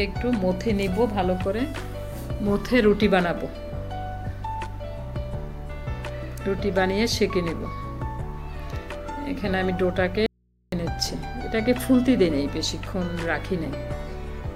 একটু মথে নিব ভালো করে মথে রুটি বানাবো রুটি বানিয়ে সেঁকে নেব এখানে আমি ডোটাকে নিচ্ছি এটাকে ফুলতে দিই নেই বেশিক্ষণ রাখি নেই